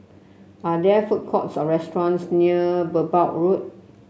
are there food courts or restaurants near Merbau Road